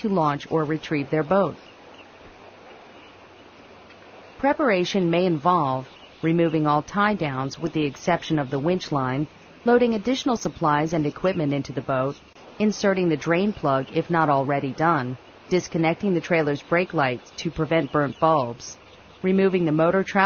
to launch or retrieve their boat. Preparation may involve removing all tie downs with the exception of the winch line, loading additional supplies and equipment into the boat, inserting the drain plug if not already done, disconnecting the trailer's brake lights to prevent burnt bulbs, removing the motor travel